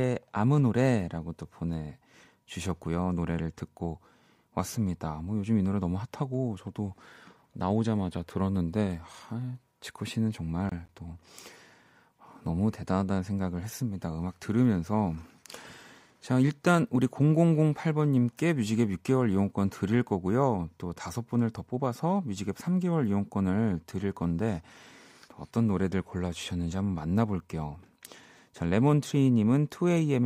아무 노래라고 또 보내주셨고요. 노래를 듣고 왔습니다. 뭐 요즘 이 노래 너무 핫하고 저도 나오자마자 들었는데, 아, 지코 씨는 정말 또 너무 대단하다는 생각을 했습니다. 음악 들으면서. 자, 일단 우리 0008번님께 뮤직앱 6개월 이용권 드릴 거고요. 또 다섯 분을 더 뽑아서 뮤직앱 3개월 이용권을 드릴 건데, 어떤 노래들 골라주셨는지 한번 만나볼게요. 자, 레몬트리님은 2AM의